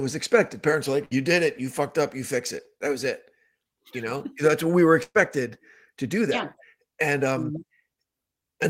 was expected. Parents were like, "You did it. You fucked up. You fix it." That was it. You know, that's what we were expected to do. That, yeah. and um, mm-hmm.